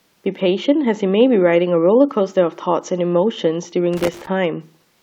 be patient as he may be riding a roller coaster of thoughts and emotions during this time